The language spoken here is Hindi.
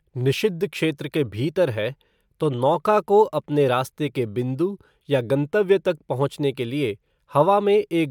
निषिद्ध क्षेत्र के भीतर है, तो नौका को अपने रास्ते के बिंदु या गंतव्य तक पहुंचने के लिए हवा में एक